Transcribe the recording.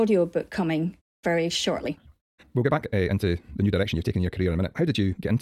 audiobook coming very shortly. We'll get back uh, into the new direction you've taken in your career in a minute. How did you get into